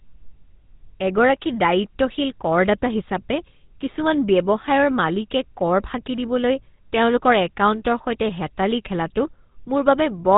এগৰাকী দায়িত্বশীল কৰদাতা হিচাপে কিছুমান ব্যৱসায়ৰ মালিকে কৰ ফাঁকি দিবলৈ তেওঁলোকৰ একাউণ্টৰ সৈতে হেতালি খেলাটো মোৰ বাবে